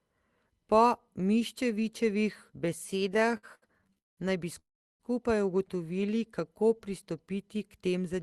Po Miščevičevih besedah naj bi skupaj ugotovili, kako pristopiti k tem